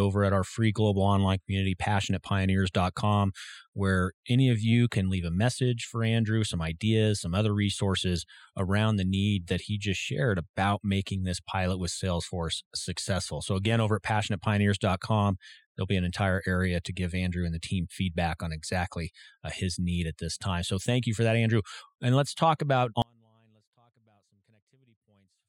over at our free global online community, passionatepioneers.com, where any of you can leave a message for Andrew, some ideas, some other resources around the need that he just shared about making this pilot with Salesforce successful. So again, over at passionatepioneers.com, There'll be an entire area to give Andrew and the team feedback on exactly uh, his need at this time. So thank you for that, Andrew. And let's talk about for